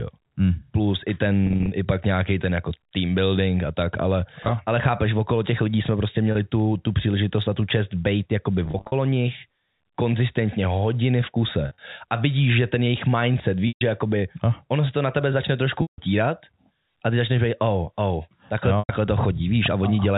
jo. Mm. Plus i ten, i pak nějaký ten jako team building a tak, ale, a. ale chápeš, okolo těch lidí jsme prostě měli tu, tu příležitost a tu čest být jakoby okolo nich, konzistentně hodiny v kuse. A vidíš, že ten jejich mindset, víš, že jakoby a. ono se to na tebe začne trošku otírat a ty začneš být, oh, oh, takhle, no. takhle to chodí, víš, a oni dělají